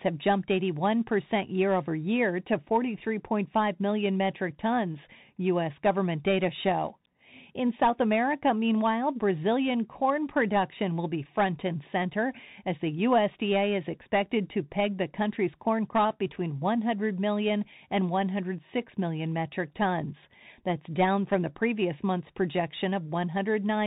have jumped 81% year over year to 43.5 million metric tons, U.S. government data show. In South America, meanwhile, Brazilian corn production will be front and center as the USDA is expected to peg the country's corn crop between 100 million and 106 million metric tons. That's down from the previous month's projection of 109